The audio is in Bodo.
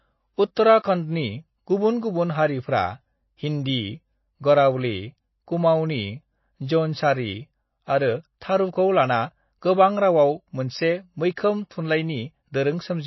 "उत्तराखन्डनि गुबुन-गुबुन हारिफ्रा हिन्दी, गढ़वाली, कुमाऊनी, जौनसारी आरो थारूखौ लाना गोबां रावआव मोनसे मैखोम थुनलाइनि दोरों